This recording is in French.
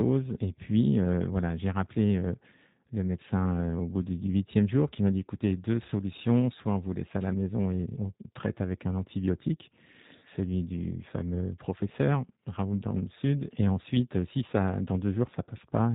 chose. Et puis euh, voilà, j'ai rappelé le médecin euh, au bout du huitième jour qui m'a dit écoutez, deux solutions, soit on vous laisse à la maison et on traite avec un antibiotique, celui du fameux professeur Raoul dans le sud, et ensuite euh, si ça dans deux jours ça passe pas,